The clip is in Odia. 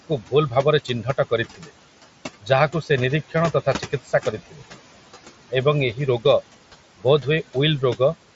ଭୁଲ ଭାବରେ ଚିହ୍ନଟ କରିଥିଲେ ଯାହାକୁ ସେ ନିରୀକ୍ଷଣ ତଥା ଚିକିତ୍ସା କରିଥିଲେ, ଏବଂ ଏହି ରୋଗ ବୋଧହୁଏ ୱିଲ୍ ରୋଗ